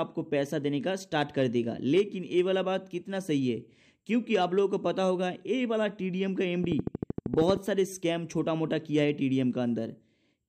आपको पैसा देने का स्टार्ट कर देगा लेकिन ये वाला बात कितना सही है क्योंकि आप लोगों को पता होगा ये वाला टी का एम बहुत सारे स्कैम छोटा मोटा किया है टी का अंदर